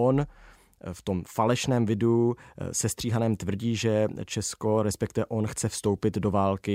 on v tom falešném videu eh, sestříhaném tvrdí, že Česko, respektive on, chce vstoupit do války